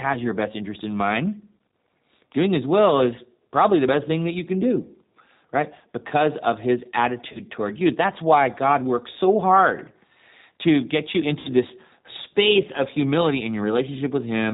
has your best interest in mind, Doing his will is probably the best thing that you can do, right? Because of his attitude toward you. That's why God works so hard to get you into this space of humility in your relationship with him,